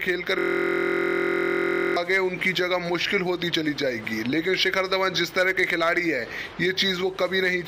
खेल आगे आगे उनकी जगह मुश्किल होती चली जाएगी लेकिन शिखर धवन जिस तरह के खिलाड़ी है ये चीज़ वो कभी नहीं